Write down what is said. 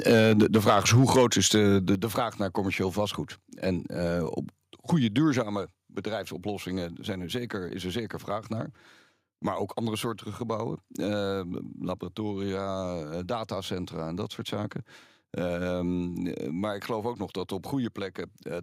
de, de, vraag is hoe groot is de, de, vraag naar commercieel vastgoed? En op goede duurzame bedrijfsoplossingen zijn er zeker, is er zeker vraag naar. Maar ook andere soorten gebouwen. Ehm, laboratoria, datacentra en dat soort zaken. Ehm, maar ik geloof ook nog dat op goede plekken er